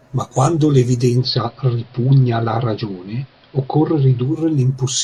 Ma quando l'evidenza ripugna alla ragione, occorre ridurre l'impossibile